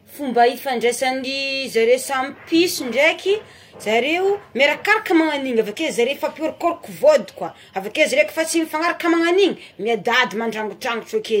Fomba ifandrisan'ny zaré samy piso ndraiky zareo miarakaraka magnagno igny avakeo zareo mifampiorokoroko vôdy koa avakeo zareo ka tsy mifanaraka magnagno agny igny miadady mandragondrangotra ake